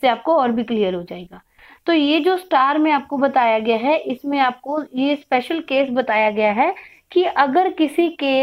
आपको और भी क्लियर हो जाएगा तो ये जो स्टार में आपको बताया गया है इसमें आपको ये स्पेशल केस बताया गया है कि अगर किसी केस